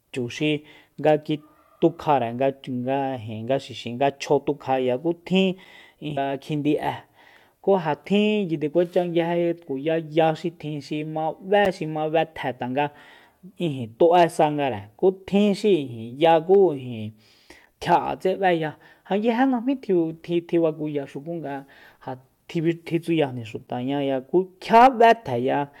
Chu xi nga ku tukjare nga ijin nga xixi nga chjo tukjaya ku tjin ijin nga kjindi'e ku ja tjin nde kuacha nguije tkuya ya xi tjin xi ma b'é xi ma b'etje tanga tu'e sangare ku tjin xi ya kú ijin xi tjia'etse b'eya ja nguije najmí tjiu tjibakuya xukunga ja tji- tjitsuyajni xutaña ku kjia b'é tjeya